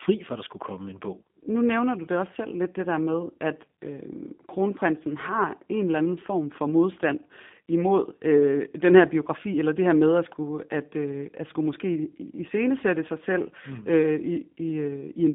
fri for, at der skulle komme en bog nu nævner du det også selv lidt det der med, at øh, kronprinsen har en eller anden form for modstand imod øh, den her biografi, eller det her med at skulle, at, øh, at skulle måske iscenesætte sig selv mm. øh, i, i, øh, i en